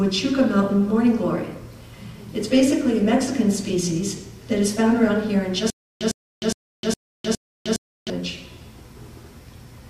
Huachuca Mountain Morning Glory. It's basically a Mexican species that is found around here in just ridge.